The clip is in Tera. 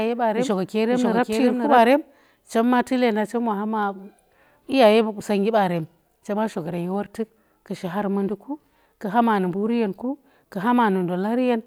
barem nuga ki yerem nu rapti yirku barem chem ma tuk lenda chem wa hama iyaye bu qusongnggi barem chema shogaran ye wor tuk kushi har mundi ku tuha ma nu mburi yen ku tu hama nu ndolar yen